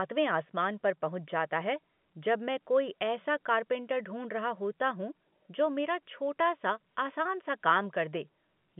सातवें आसमान पर पहुंच जाता है, जब मैं कोई ऐसा कारपेंटर ढूंढ रहा होता हूँ, जो मेरा छोटा सा आसान काम कर दे,